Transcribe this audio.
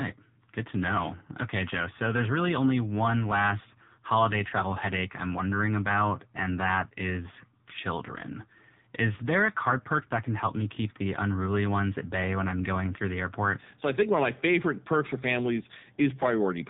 right good to know okay joe so there's really only one last holiday travel headache i'm wondering about and that is children is there a card perk that can help me keep the unruly ones at bay when I'm going through the airport? So I think one of my favorite perks for families is Priority